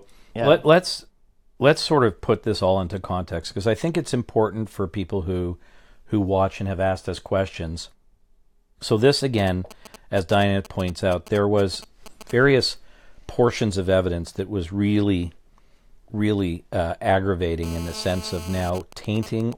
yeah. let, let's let's sort of put this all into context because I think it's important for people who who watch and have asked us questions. So this again, as Diana points out, there was various portions of evidence that was really, really uh, aggravating in the sense of now tainting